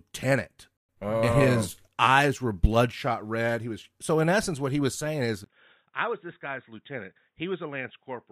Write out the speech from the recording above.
lieutenant." Oh. And his eyes were bloodshot red. He was so in essence what he was saying is I was this guy's lieutenant. He was a lance corporal.